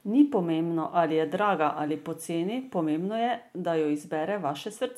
Ni pomembno, ali je draga ali poceni, pomembno je, da jo izbere vaše srce.